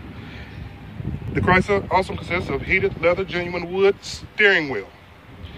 The Chrysler also consists of heated leather genuine wood steering wheel,